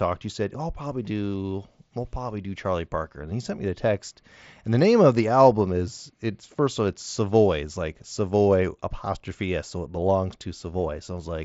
talked, you said, oh, I'll probably do we'll probably do Charlie Parker. And he sent me the text. And the name of the album is it's first of all it's Savoy. It's like Savoy apostrophe S, so it belongs to Savoy. So I was like